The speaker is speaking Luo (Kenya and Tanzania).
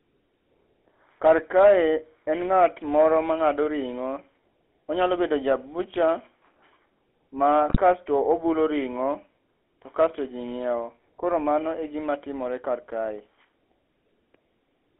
Kar kae, en ng'at moro mang'ado ring'o. Onyalo bedo ja bucha, ma kasto obulo ring'o to kasto ji ng'iewo. Koro mano e gima timore kae.